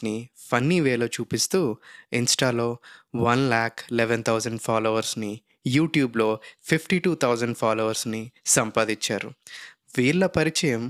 funny వేలో చూపిస్తూ ఇన్స్టాలో వన్ ల్యాక్ లెవెన్ థౌజండ్ ఫాలోవర్స్ని యూట్యూబ్లో ఫిఫ్టీ టూ థౌజండ్ ఫాలోవర్స్ని సంపాదించారు వీళ్ళ పరిచయం